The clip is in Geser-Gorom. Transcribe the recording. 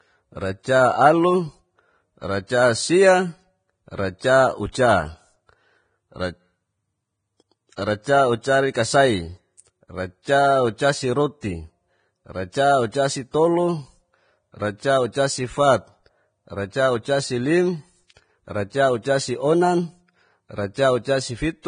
Racaalu, racasia, racauru, rasaucarikasai, racauucasiroti, racaucasitolu, racaucasifat, racaucasilim, racaucasionan,